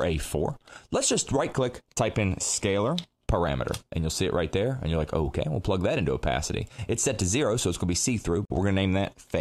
a 4, let's just right-click, type in scalar parameter, and you'll see it right there, and you're like, okay, we'll plug that into opacity. It's set to 0, so it's going to be see-through, but we're going to name that